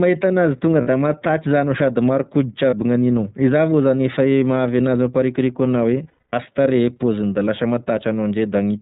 mahita anazy tonga da matatry an enaano sady marikoditry aby gnaninao iza avao zany fa e mahavy enazy mapaharikoriko ena hoe rasy tarehy e poziny da lasa matatry anao ndre da gn'ita